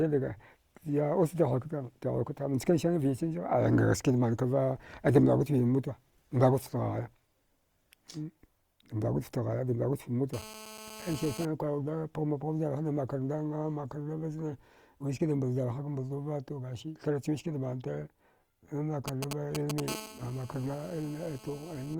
dalilin usa tahuilka tama, dahuilka tama njkanisani vyachan zigha ai ngha skida mankava da mblako chvidik mota, mblako ftwi ghya damblakuftwi ghaya da mblako fwi mota ai sirsani kwar wuda parma pgha vjarhada makarnda nga makarnda vazne ngaskida bla vjarhak mbaldova atu gasi thrachwi skada mante ngan makarndava ilmi makarnda ilmi aito ainna